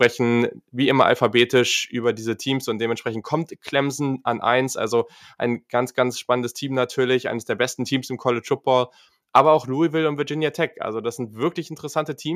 sprechen wie immer alphabetisch über diese Teams und dementsprechend kommt Clemson an eins. Also ein ganz, ganz spannendes Team natürlich, eines der besten Teams im College Football, aber auch Louisville und Virginia Tech. Also das sind wirklich interessante Teams,